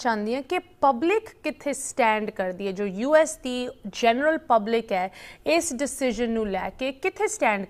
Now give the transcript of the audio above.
ਚਾਹੁੰਦੀ ਹਾਂ ਕਿ ਪਬਲਿਕ ਕਿੱਥੇ ਸਟੈਂਡ ਕਰਦੀ ਹੈ ਜੋ ਯੂਐਸ ਦੀ ਜਨਰਲ ਪਬਲਿਕ ਹੈ ਇਸ ਡਿਸੀਜਨ ਨੂੰ ਲੈ ਕੇ ਕਿੱਥੇ ਸਟੈਂਡ